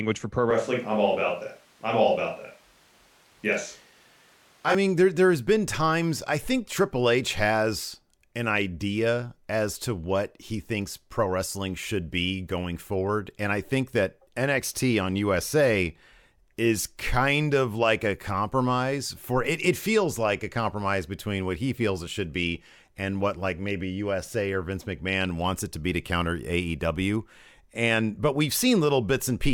language for pro wrestling, I'm all about that. I'm all about that. Yes. I mean, there there's been times I think Triple H has an idea as to what he thinks pro wrestling should be going forward. And I think that NXT on USA is kind of like a compromise for it, it feels like a compromise between what he feels it should be and what like maybe USA or Vince McMahon wants it to be to counter AEW and but we've seen little bits and